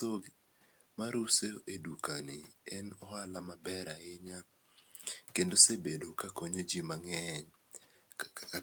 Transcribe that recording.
mar uso edukani en ohala maber ahinya kendo osebedo kakonyo ji mang'eny kaka